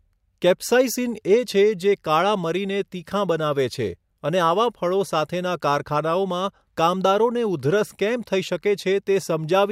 capsaicin એ છે જે કાળા મરીને તીખાં બનાવે છે, અને આવાં ફળો સાથેના કારખાનાઓમાં કામદારોને ઉધરસ કેમ થઈ શકે છે તે સમજાવી